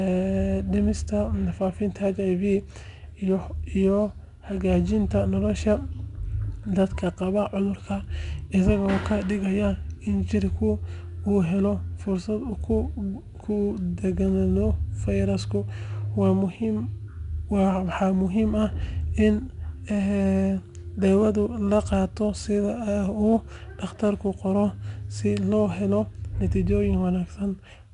dhimista faafitaanka HIV iyo hagaajinta nolosha dadka qaba cudurka, isagoo ka dhigaya in jidhku uu helo fursad uu ku dagaallamo fayraska. Waxaa muhiim ah in daawadan la qaato sida uu dhakhtarku qoro si loo helo natiijooyin